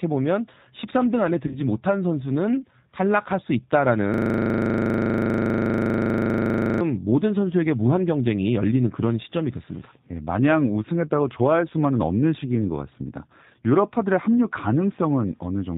보면 13등 안에 들지 못한 선수는 탈락할 수 있다라는 지금 모든 선수에게 무한 경쟁이 열리는 그런 시점이 됐습니다. 예, 마냥 우승했다고 좋아할 수만은 없는 시기인 것 같습니다. 유럽파들의 합류 가능성은 어느